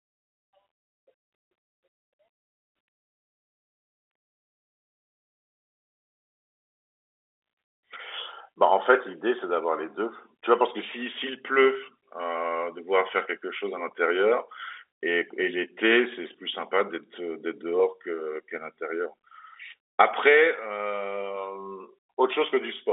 Bah, en fait, l'idée, c'est d'avoir les deux. Tu vois, parce que si, s'il pleut, euh, devoir faire quelque chose à l'intérieur. Et, et l'été, c'est plus sympa d'être, d'être dehors que, qu'à l'intérieur. Après, euh, autre chose que du sport,